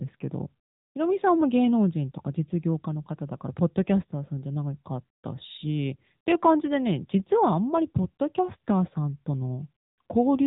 ですけど、ひろみさんも芸能人とか実業家の方だから、ポッドキャスターさんじゃなかったし、っていう感じでね、実はあんまりポッドキャスターさんとの交流